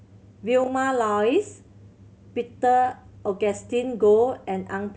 Vilma Laus Peter Augustine Goh and Ang